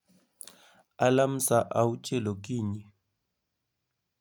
alarm saa auchiel okinyi